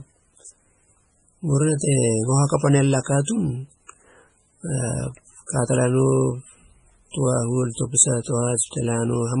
murina te ngaho hakapa nella katuun e katala nou töa, huol, pisa, tohats bate lanou